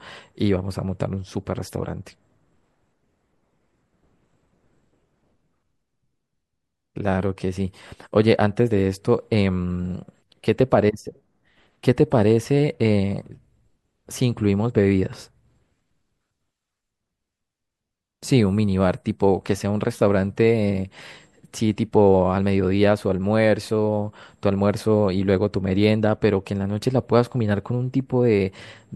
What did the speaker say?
y vamos a montar un super restaurante. Claro que sí. Oye, antes de esto, em, ¿qué te parece? ¿Qué te parece eh, si incluimos bebidas? Sí, un minibar, tipo que sea un restaurante Sí, tipo al mediodía su almuerzo, tu almuerzo y luego tu merienda, pero que en la noche la puedas combinar con un tipo de,